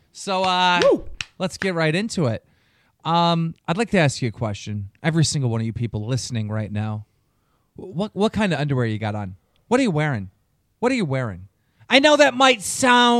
So uh, Woo! let's get right into it. Um, I'd like to ask you a question. Every single one of you people listening right now, what what kind of underwear you got on? What are you wearing? What are you wearing? I know that might sound